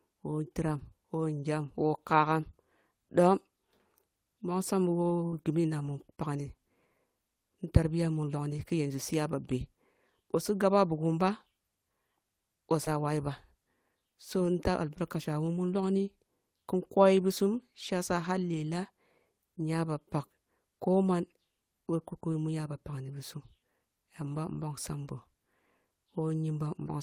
who tiram, who ngyam,, woh kagam dom mbongsam bum who gimi nah. u npakni ki tarbiya mun logni ku yanzu suya ba beh boh su gab a buguwum bah boh sa wayi bah so ni the albarkacin yawun mun logni kun koyibisum shiyasa har lele inya ba pak man who koyi mu mmpakbisum yamba mbongsam boh, mu mpakbisum